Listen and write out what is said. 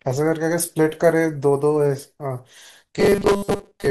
ऐसे करके अगर स्प्लिट करें दो दो के दोस्तों के